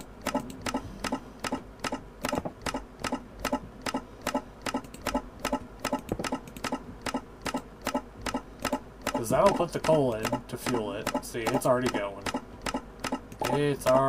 Because that'll put the coal in to fuel it. See, it's already going. It's